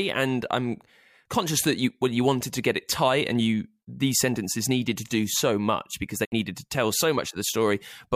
and I'm conscious that you well, you wanted to get it tight, and you these sentences needed to do so much because they needed to tell so much of the story, but